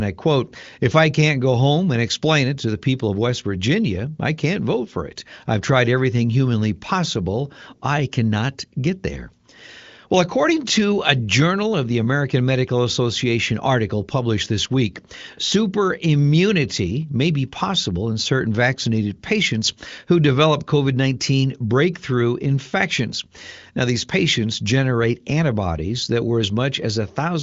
I quote, If I can't go home and explain it to the people of West Virginia, I can't vote for it. I've tried everything humanly possible. I cannot get there. Well, according to a Journal of the American Medical Association article published this week, super immunity may be possible in certain vaccinated patients who develop COVID 19 breakthrough infections. Now, these patients generate antibodies that were as much as